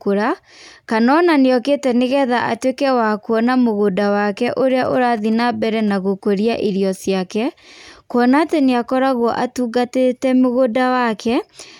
gũkũra kana ona nĩ okĩte nĩgetha atuĩke wa kwona mũgũnda wake ũrĩa ũrathiĩ na mbere na gũkũria irio ciake, kwona atĩ nĩ akoragwo atungatĩte mũgũnda wake